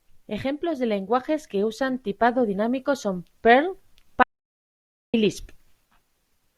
Ejemplos de lenguajes que usan tipado dinámico son Perl, Lisp.